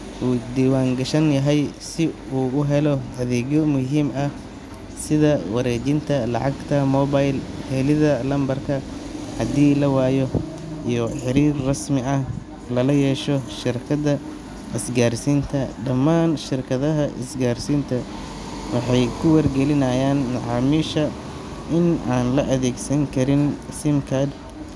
uu diiwaan gashan yahay si uu u helo adeegyo muhiim ah sida wareejinta lacagta mobile, helidda lambarka haddii la waayo, iyo xiriir rasmi ah oo lala yeesho shirkadda isgaarsiinta. Dhammaan shirkadaha isgaarsiinta waxay ku wargelinayaan macaamiisha in aan la adeegsan karin SIM card